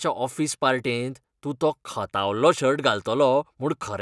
office पार्टेंत तूं तो खतावल्लो शर्ट घालतलो म्हूण खरेंच